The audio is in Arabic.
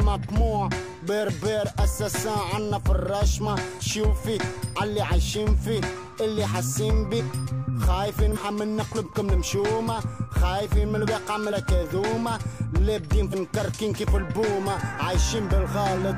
مقموع بير بير اساسا عنا في الرشمه يحشيو فيه اللي عايشين فيه اللي حاسين بيه خايفين الفضيحه من قلوبكم المشومه خايفين من الواقع من كذومه لابدين مكركين كيف البومة عايشين بالغالط